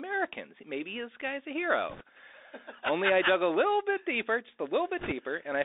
Americans. Maybe this guy's a hero. Only I dug a little bit deeper, just a little bit deeper, and I